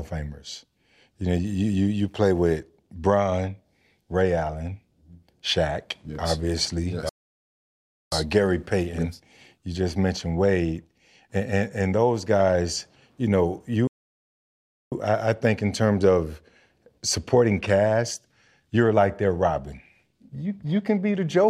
of Famers. You know, you you you play with Bron, Ray Allen, Shaq, yes. obviously, uh, yes. Uh, Gary Payton. Yes. You just mentioned Wade, and, and, and those guys. You know, you I, I think in terms of supporting cast, you're like their Robin you you can be the